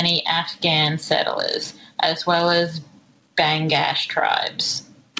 many Afghan settlers as well as Bangash tribes.